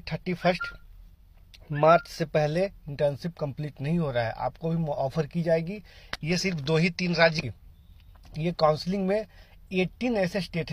thirty first March से पहले internship complete नहीं हो रहा है आपको भी ऑफ़र की जाएगी ये सिर्फ दो ही तीन राज्य ये काउंसलिंग में 18 ऐसे स्टेट है